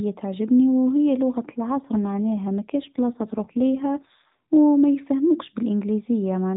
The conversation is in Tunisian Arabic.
تعجبني وهي لغة العصر معناها ماكش بلاصه تروح ليها. وما يفهموكش بالانجليزيه